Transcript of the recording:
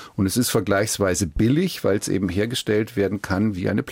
Und es ist vergleichsweise billig, weil es eben hergestellt werden kann wie eine